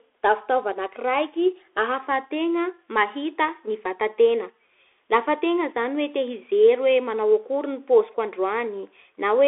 da fitaovana anakiraiky ahafahantegna mahita ny vatantegna. Lafa tegna zany hoe te hijery hoe manao akory ny poziko androany, na